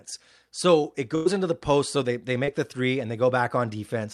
So it goes into the post. So they, they make the three and they go back on defense.